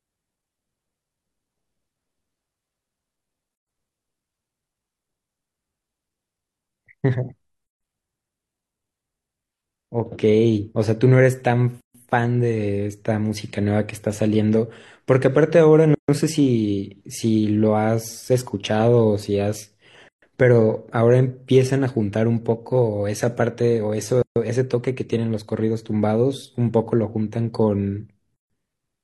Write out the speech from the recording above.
Ok, o sea, tú no eres tan fan de esta música nueva que está saliendo, porque aparte ahora no sé si, si lo has escuchado o si has, pero ahora empiezan a juntar un poco esa parte o eso, ese toque que tienen los corridos tumbados, un poco lo juntan con